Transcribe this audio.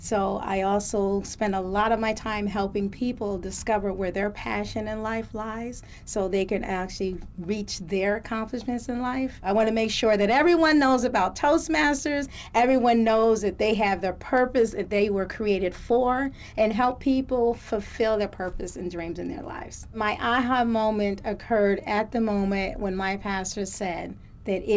So I also spend a lot of my time helping people discover where their passion in life lies so they can actually reach their accomplishments in life. I want to make sure that everyone knows about Toastmasters, everyone knows that they have their purpose that they were created for, and help people fulfill their purpose and dreams in their lives. My aha moment occurred at the moment when my pastor said that it